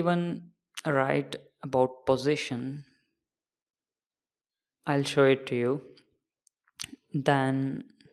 even write about position I'll show it to you then